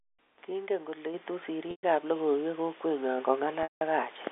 Kingen kole iitu serii ab logoiiwek kokweengwa kongalal ak Haji